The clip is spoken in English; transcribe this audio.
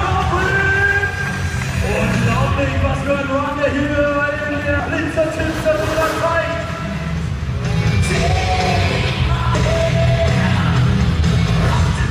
was für ein Run hier bei der Linzer Tipp